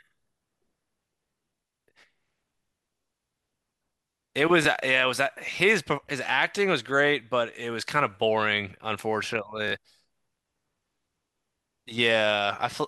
It was yeah, it was uh, his his acting was great, but it was kind of boring, unfortunately. Yeah, I feel